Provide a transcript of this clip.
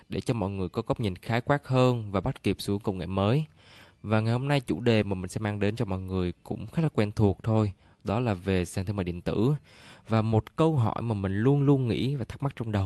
để cho mọi người có góc nhìn khái quát hơn và bắt kịp xuống công nghệ mới. Và ngày hôm nay chủ đề mà mình sẽ mang đến cho mọi người cũng khá là quen thuộc thôi, đó là về sàn thương mại điện tử. Và một câu hỏi mà mình luôn luôn nghĩ và thắc mắc trong đầu